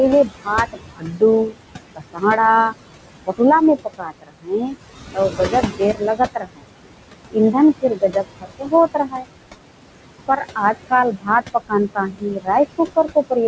पहिले भात भडडु, कँसाडा, बटुलामे पकात रहएँ, तओ गजब देर लगत रहए । इन्धन फिर गजब खर्च होत रहए । पर आजकल भात पकान ताहिँ राइस कुकरको प्रयोग करत